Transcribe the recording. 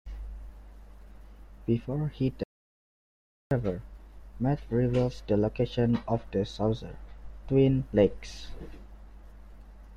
Before he dies, however, Matt reveals the location of the saucer: Twin Lakes.